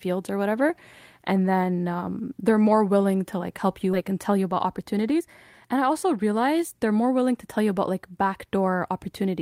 fields or whatever, and then um, they're more willing to like help you like and tell you about opportunities. And I also realized they're more willing to tell you about like backdoor opportunities